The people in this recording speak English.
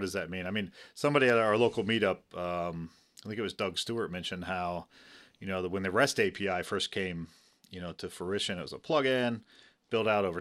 does that mean? I mean, somebody at our local meetup, um, I think it was Doug Stewart, mentioned how, you know, the, when the REST API first came, you know, to fruition, it was a plugin built out over